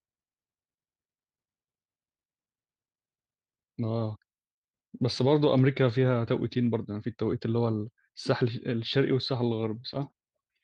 اه بس برضو امريكا فيها توقيتين برضو يعني في التوقيت اللي هو الساحل الشرقي والساحل الغربي صح